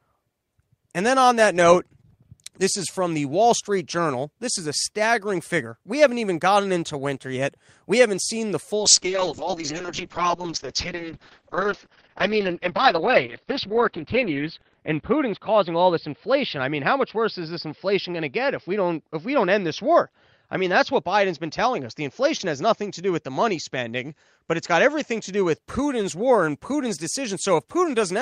And then on that note, this is from the Wall Street Journal. This is a staggering figure. We haven't even gotten into winter yet. We haven't seen the full scale of all these energy problems that's hitting Earth. I mean, and, and, by the way, if this war continues and Putin's causing all this inflation, I mean, how much worse is this inflation going to get if we don't if we don't end this war? I mean, that's what Biden's been telling us. The inflation has nothing to do with the money spending, but it's got everything to do with Putin's war and Putin's decision. So if Putin doesn't